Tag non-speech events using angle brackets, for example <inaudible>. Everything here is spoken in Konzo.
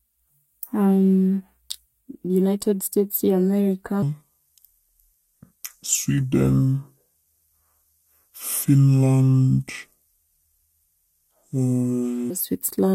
<hesitation> United states ya America, Swideni, Finilandi <hesitation> switzlandi,